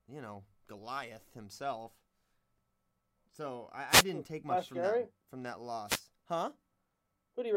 you know, Goliath himself. So I, I didn't take much Lash from Gary? that from that loss, huh? Who did he